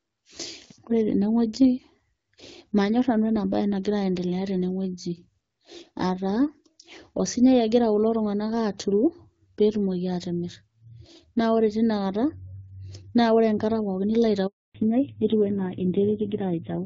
Ooore teene wueji, manyor nanu eena baye nagira aiendelea teene wueji. Aah taa, osunyai egira kulo tung'anak aturu, peyie etumoki atimir. Naa oore teina kata, naa ore enkata pooki nilo aitau sunyai netiu enaa enterit igira aitau.